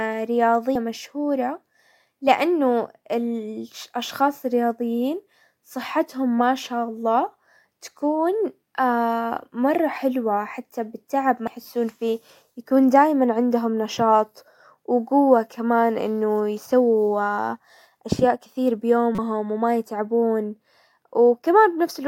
رياضية مشهورة لانه الاشخاص الرياضيين صحتهم ما شاء الله تكون مرة حلوة، حتى بالتعب ما يحسون فيه، يكون دايما عندهم نشاط وقوة، كمان انه يسوا اشياء كثير بيومهم وما يتعبون، وكمان بنفس